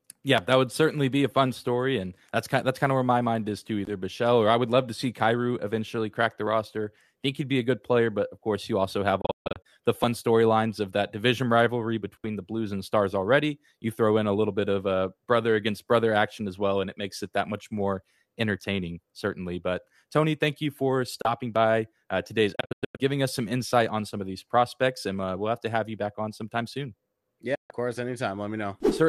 Yeah, that would certainly be a fun story, and that's kind of, that's kind of where my mind is too. Either Bichsel or I would love to see Kyrou eventually crack the roster. I think he'd be a good player, but of course you also have all the the fun storylines of that division rivalry between the Blues and Stars already. You throw in a little bit of a brother against brother action as well, and it makes it that much more entertaining, certainly. But Tony, thank you for stopping by uh, today's episode, giving us some insight on some of these prospects, and uh, we'll have to have you back on sometime soon. Yeah, course. Anytime. Let me know.